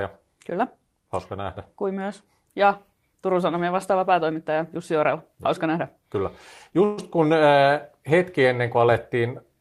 Kyllä. Hauska nähdä. Kuin myös. Ja Turun Sanomien vastaava päätoimittaja Jussi Orel. Hauska nähdä. Kyllä. Just kun eh, hetki ennen kuin alettiin